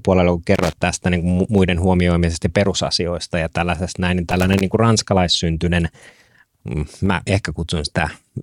alkupuolelle, kun kerroit tästä niin kuin muiden huomioimisesta ja perusasioista ja tällaisesta näin, niin tällainen niin kuin ranskalaissyntyinen mm, mä ehkä kutsun sitä